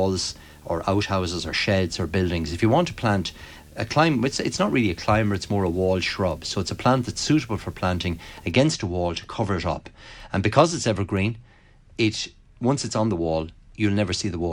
walls or outhouses or sheds or buildings. If you want to plant a climber, it's, it's not really a climber, it's more a wall shrub. So it's a plant that's suitable for planting against a wall to cover it up. And because it's evergreen, it once it's on the wall, you'll never see the wall